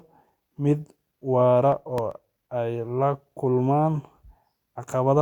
mid waara oo ay la kulmaan caqabadaha